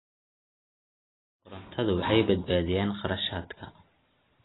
beeraha ee isticmaala korontadu waxay badbaadiyaan kharashaadka.